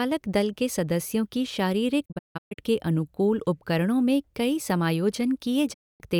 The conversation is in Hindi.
चालक दल के सदस्यों की शारीरिक बनावट के अनुकूल उपकरणों में कई समायोजन किए सकते